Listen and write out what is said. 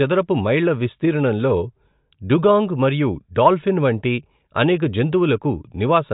చదరపు మైళ్ళ విస్తీర్ణంలో డుగాంగ్ మరియు డాల్ఫిన్ వంటి అనేక జంతువులకు నివాసంగా